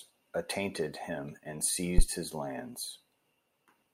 attainted him and seized his lands.